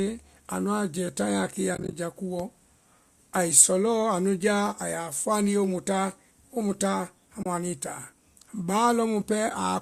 anuã jɛɛ taiɛ a kee anu ja kuɔ ai sɔ lɔɔ anu jaa ayaa fɔa anu ye womu táa, womu táa, amu anuĩ taa. Báa lɔ mu pɛɛ aa